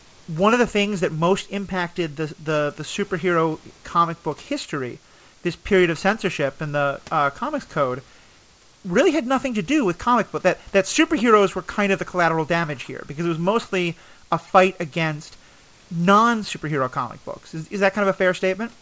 one of the things that most impacted the, the, the superhero comic book history, this period of censorship and the uh, comics code, really had nothing to do with comic book. That that superheroes were kind of the collateral damage here because it was mostly a fight against non superhero comic books. Is, is that kind of a fair statement?